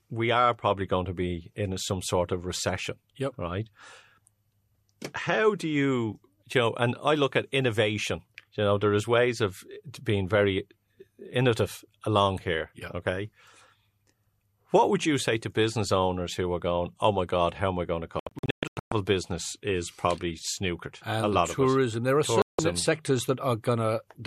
we are probably going to be in some sort of recession. Yep. Right. How do you, you know, and I look at innovation. You know, there is ways of being very innovative along here. Yeah. Okay. What would you say to business owners who are going, oh my God, how am I going to cope? We know the travel business is probably snookered. And a lot tourism. of tourism. There are tourism. certain sectors that are gonna they